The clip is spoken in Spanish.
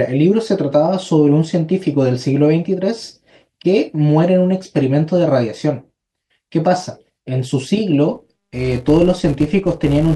el libro se trataba sobre un científico del siglo veintitrés que muere en un experimento de radiación. ¿Qué pasa? En su siglo, eh, todos los científicos tenían un